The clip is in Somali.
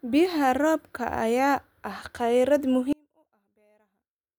Biyaha roobka ayaa ah kheyraad muhiim u ah beeraha.